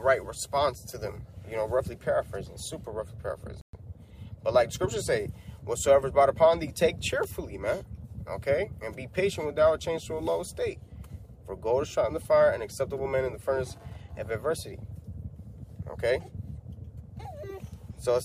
right response to them, you know, roughly paraphrasing, super roughly paraphrasing. But like the scriptures say, whatsoever is brought upon thee, take cheerfully, man, okay? And be patient with thou change to a low state. For gold is shot in the fire, and acceptable men in the furnace of adversity, okay? So it